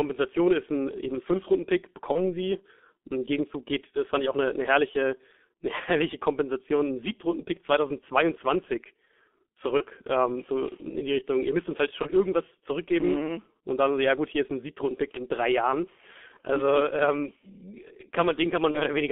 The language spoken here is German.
Kompensation ist ein, eben ein Fünf-Runden-Pick, bekommen sie. Im Gegenzug geht, das fand ich auch eine, eine herrliche, eine herrliche Kompensation, ein Siebtrunden-Pick 2022 zurück. Ähm, so in die Richtung, ihr müsst uns halt schon irgendwas zurückgeben. Mhm und dann so, ja gut, hier ist ein Siebtrunden-Pick drei Jahren. Also ähm, kann man, den kann man mehr oder weniger